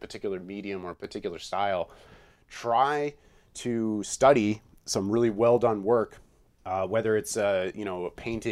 particular medium or a particular style. Try to study some really well done work, uh, whether it's a uh, you know a painting